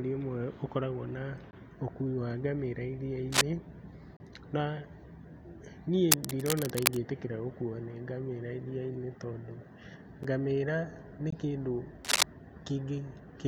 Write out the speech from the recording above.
ũmwe ũkoragwo na ũkuui wa ngamĩra iria-inĩ, na niĩ ndirona ta ingĩĩtĩkĩra gũkuuo nĩ ngamĩra iria-inĩ tondũ ngamĩra nĩ kĩndũ